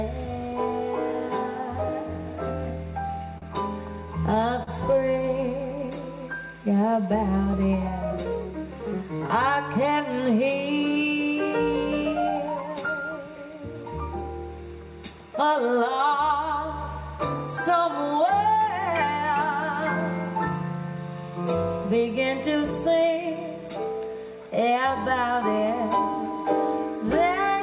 end. of spring about it I can hear a love somewhere begin to sing about it